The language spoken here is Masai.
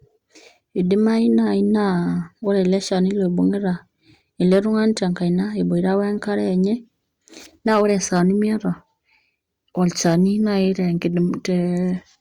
idimai naaji naa wore ele shani loibung'ita ele tung'ani tenkaina eboita wenkare enye naa ore esaa nemiyata olchani naaji tee